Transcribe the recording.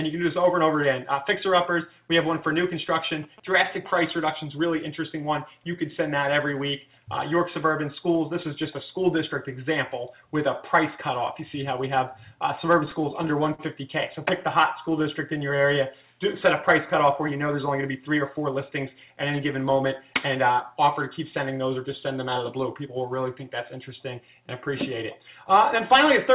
you can do this over and over again. Uh, fixer uppers, we have one for new construction. Drastic price reductions, really interesting one. You could send that every week. Uh, York Suburban Schools, this is just a school district example with a price cutoff. You see how we have uh, suburban schools under 150K. So pick the hot school district in your area, do, set a price cutoff where you know there's only going to be three or four listings at any given moment, and uh, offer to keep sending those or just send them out of the blue. People will really think that's interesting and appreciate it. and uh, finally, a third